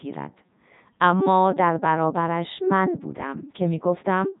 گیرد. اما در برابرش من بودم که می گفتم